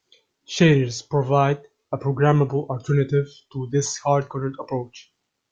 Shaders provide a programmable alternative to this hard-coded approach.